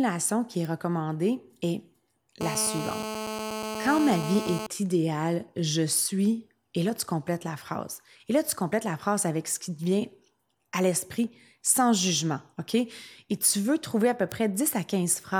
formulation qui est recommandée est la suivante. Quand ma vie est idéale, je suis, et là tu complètes la phrase. Et là tu complètes la phrase avec ce qui te vient à l'esprit sans jugement, OK? Et tu veux trouver à peu près 10 à 15